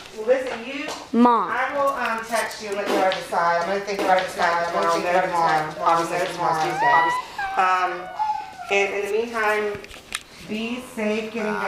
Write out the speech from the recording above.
Well, listen, you. Mom. I will um, text you and let you decide. I'm going to think about it tonight, tomorrow, no tomorrow. Obviously, because tomorrow's Tuesday. Um, and in the meantime, be safe getting